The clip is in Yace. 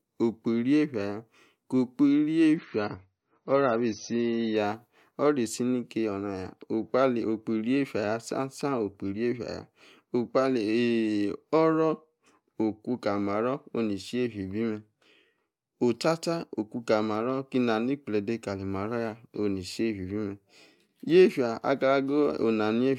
Okpo, iri-yefia ya, ko, okpo, iri yefia, oru abi, si yq, oru, isi-ni keyi ona ya, okpo, iri yefia sam-sam, okpo, iri yefia, oru okuka maro, onu ni si, yefia ibi mem, osta-sta okukal-maro kena, na-ni ikplede kali-maro, yaa, oni si yefia, ibi mem, yefia, aka geyi ona